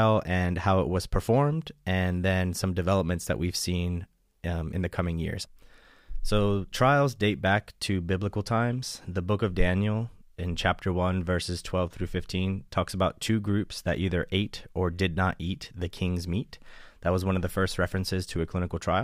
and how it was performed, and then some developments that we've seen um, in the coming years. So, trials date back to biblical times. The book of Daniel, in chapter 1, verses 12 through 15, talks about two groups that either ate or did not eat the king's meat. That was one of the first references to a clinical trial,